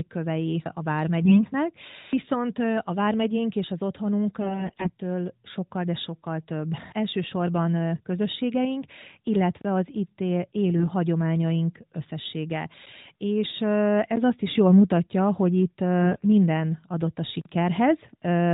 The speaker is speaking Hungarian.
égkövei a vármegyénknek, viszont a vármegyénk és az otthonunk ettől sokkal, de sokkal több. Elsősorban közösségeink, illetve az itt élő hagyományaink összessége. És ez azt is jól mutatja, hogy itt itt minden adott a sikerhez,